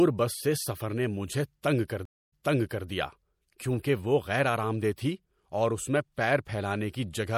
بس سے سفر نے مجھے تنک کر دیا کیونکہ وہ غیر آرام دہ تھی اور اس میں پیر پھیلانے کی جگہ